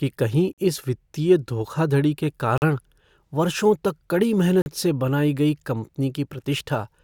कि कहीं इस वित्तीय धोखाधड़ी के कारण वर्षों तक कड़ी मेहनत से बनाई गई कंपनी की प्रतिष्ठा